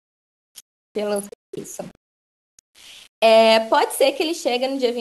pelo isso. É, pode ser que ele chegue no dia